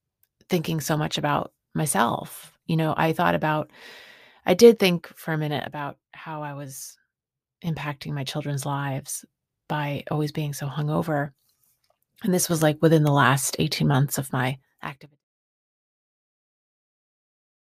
thinking so much about myself you know i thought about i did think for a minute about how i was impacting my children's lives by always being so hungover and this was like within the last 18 months of my active addiction so